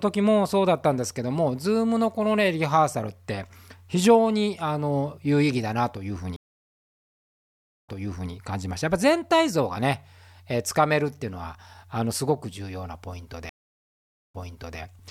時もそうだったんですけどもズームのこのねリハーサルって非常にあの有意義だなというふうに感じましたやっぱ全体像がねつか、ー、めるっていうのはあのすごく重要なポイントで